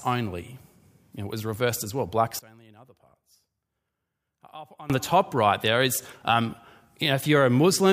only. You know, it was reversed as well, blacks only in other parts. Up on the top right there is um, you know, if you're a Muslim,